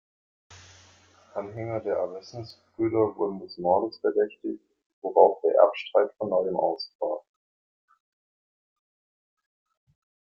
Anhänger der Avesnes-Brüder wurden des Mordes verdächtigt, worauf der Erbstreit von neuem ausbrach.